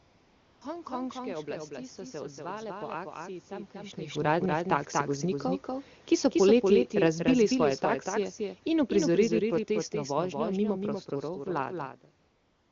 Hongkonške oblasti so se odzvale po akciji tamkajšnjih uradnih taksi voznikov, ki so poleti razbili svoje taksije in uprizorili protestno vožnjo mimo prostorov vlade.